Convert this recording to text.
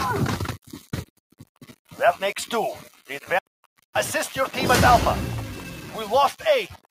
That makes two. The Assist your team at Alpha. We lost A.